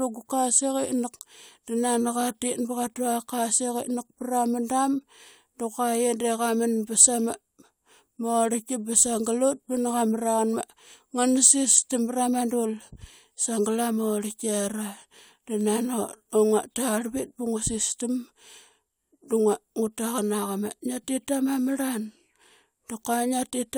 gu kasik itnak. Da nani qaitit ba qatua kasik itnak pra ma dam, da qua ye de qa man ba sa ma, morlki ba sagal ut ba na qa mra qa ma, ngana sistam bra ma dul sagal amorlkera. Da nani ut, ngua tarlvit ba ngu sistam da ngu taqan naqa ma ngiatit tama marlan da kua ngiatit